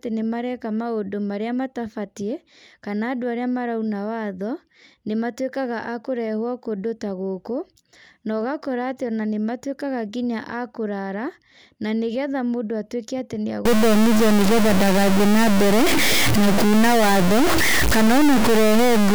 atĩ nĩ mareka maũndũ marĩa matabatiĩ, kana andũ arĩa marauna watho, nĩ matuĩkaga a kũrehwo kũndũ ta gũkũ. Na ũgakora atĩ ona nĩ matuĩkaga nginya a kũrara, na nĩgetha mũndũ atuĩke atĩ nĩ agũthomithio nĩgetha ndagathiĩ na mbere, na kuna watho, kana ona kũrehe